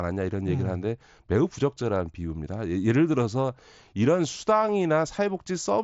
않았냐 이런 얘기를 음. 하는데 매우 부적절한 비유입니다. 예, 예를 들어서 이런 수당이나 사회복지